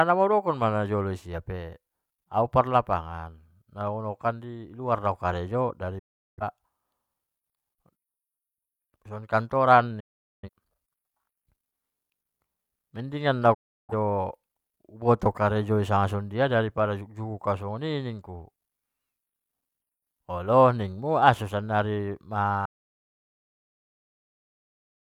maudokkon do usia, au parkarejo lapangan nahokan di luar do au dari di lapangan dari pada kantoran mendingan o uboto karejo i dari pada sanga songon dia au lek karejoi, olo nimmu asi sannari lwng